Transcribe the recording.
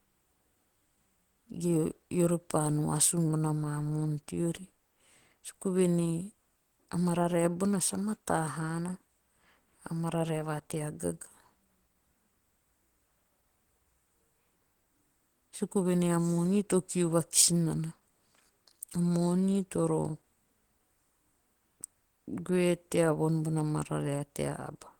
eori pa no asun bona maa mon teori. suku vuen ei a mararae va tea gaga. suku voen ei a moni to kiu vakisi nana. A moni toro goe tea von bona mararae tea aba.